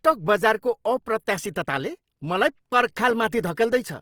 Stock बजारको अप्रत्याशितताले मलाई पर्खाल माथि धकेल्दैछ!